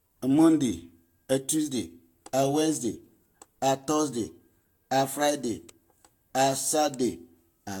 Eh monday eh tuesday eh wedsday eh thursday eh friday eh satday eh